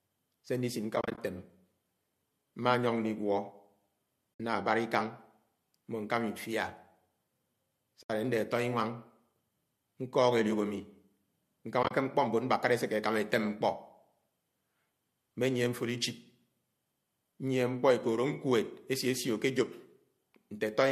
sé nlism ñkámá ntém. Mma ñyong ligwo nna na ikáng mmo nkáma ifia sádé ndé atoinwáng ñkọ́k eliók ámi Nkámáke mkpó mbón mbákárá eséké ekámá etem ñkpo mmehie mfód ichip ñyie ñkpó ekoodo nkwer esésió ké ajoo nte